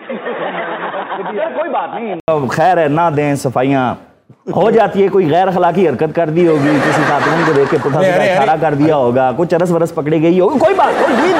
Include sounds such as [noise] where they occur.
[laughs] कोई बात नहीं खैर है ना दें सफाइयाँ हो जाती है कोई गैर अखलाकी हरकत कर दी होगी किसी खातून को देख के पुठा खड़ा कर दिया होगा कुछ चरस वरस पकड़ी गई होगी कोई बात कोई ये